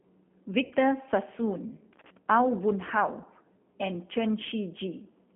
Victor Sassoon Aw Boon Haw and Chen Shiji